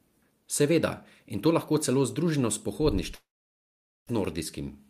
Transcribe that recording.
Seveda, in to lahko celo združeno s pohodništvom, z nordijskim.